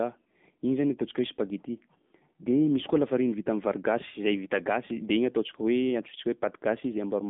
igny zany ataontsika hoe spaghetti. De misy koa lafariny vita am'vary gasy zay vita gasy. De igny ataontsika hoe antsoantsika hoe paty gasy zay amboarimboary